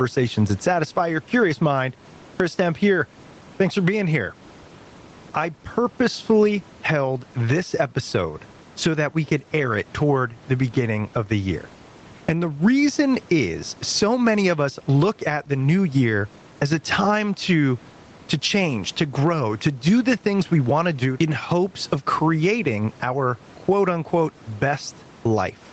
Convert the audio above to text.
conversations that satisfy your curious mind. Chris Stemp here. Thanks for being here. I purposefully held this episode so that we could air it toward the beginning of the year. And the reason is so many of us look at the new year as a time to to change, to grow, to do the things we want to do in hopes of creating our quote unquote best life.